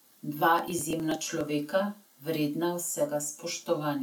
Dva izjemna človeka, vredna vsega spoštovanja.